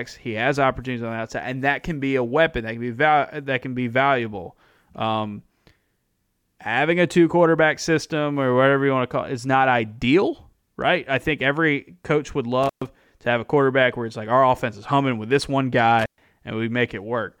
He has opportunities on the outside, and that can be a weapon that can be val- that can be valuable. Um, having a two quarterback system or whatever you want to call it is not ideal, right? I think every coach would love to have a quarterback where it's like our offense is humming with this one guy and we make it work.